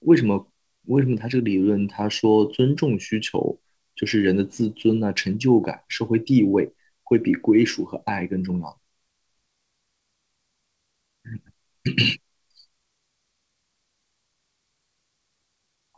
为什么为什么他这个理论他说尊重需求就是人的自尊啊、成就感、社会地位会比归属和爱更重要？